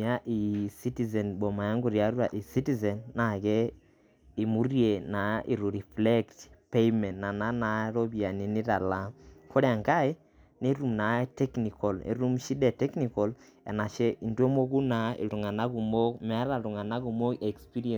eCitizen Boma Yangu tiatua eCitizen, naake imutie naa itu ireflect payment nana naa ropiani nitalaa. Ore enkae netum naa technical etum shida e technical, anashe intu emoku naa iltung'anak kumok meeta iltung'anak kumok experience